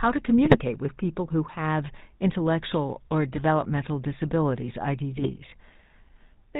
how to communicate with people who have intellectual or developmental disabilities, IDDs.